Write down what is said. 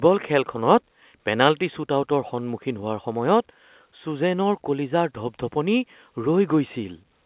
খেলখনত পেনাল্টি শ্বুটআউটৰ সন্মুখীন হোৱাৰ সময়ত চুজেনৰ কলিজাৰ ধপধপনি ৰৈ গৈছিল